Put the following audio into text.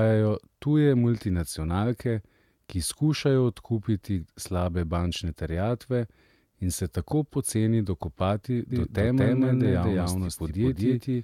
tuje multinacionalke, ki skušajo odkupiti slabe bančne terjatve in se tako poceni dokopati do temeljne dejavnosti podjetij,